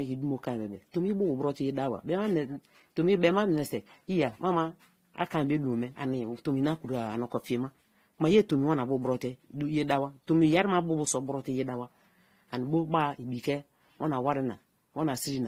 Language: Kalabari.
me, ke dumo kon bebe, tomi i bu bu brote ye dawa ba be ma menise ye a kon be dumo me ani tomi na kro-a ani oko fie bra; mie ye tomi wani bu brote mu ye dawa; tomi yeri ma so bu brote mu ye dawa ani bo bai bi ke wana wari na, wani sirina,